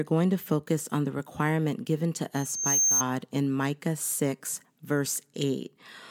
going to focus on the requirement given to us by God in Micah 6, verse 8.